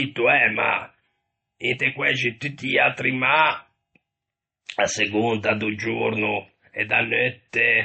abituæ, ma inte quæxi tutti i atri mâ, à segonda do giorno e da neutte,